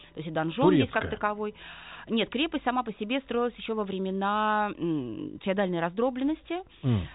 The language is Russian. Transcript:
То есть и донжон Турецкая. есть как таковой. Нет, крепость сама по себе строилась еще во времена феодальной раздробленности. Mm.